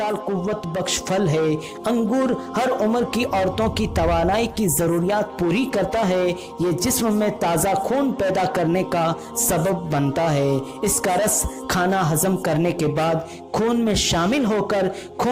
قوت بخش فل ہے انگور ہر ہر عمر کی عورتوں کی توانائی کی ضروریات پوری کرتا ہے یہ جسم میں تازہ خون پیدا کرنے کا سبب بنتا ہے اس کا رس کھانا ہضم کرنے کے بعد خون میں شامل ہو کر